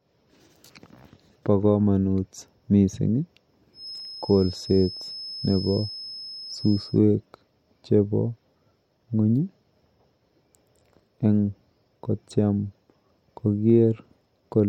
Po komonut mising kolseta nepo suswek chepo ng'uny eng kotyem kole